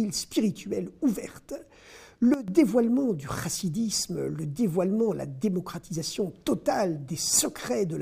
spirituelle ouverte le dévoilement du chassidisme, le dévoilement, la démocratisation totale des secrets de